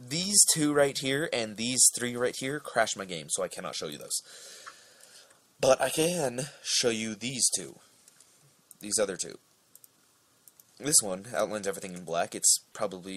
these two right here and these three right here crash my game, so I cannot show you those. But I can show you these two. These other two. This one outlines everything in black. It's probably